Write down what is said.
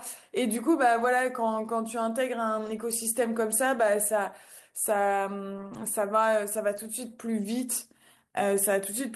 Et du coup, bah voilà, quand, quand tu intègres un écosystème comme ça, bah ça, ça, hum, ça va, ça va tout de suite plus vite. Euh, ça va tout de suite